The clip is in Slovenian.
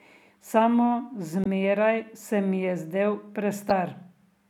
Samo zmeraj se mi je zdel prestar.